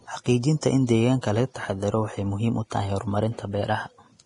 Xaqiijinta in deegaanka laga taxadaro waxay muhiim u tahay horumarinta beeraha.